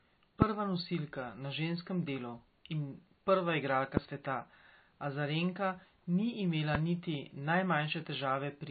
Prva nosilka na ženskem delu in prva igralka sveta Azarenka ni imela niti najmanjše težave pri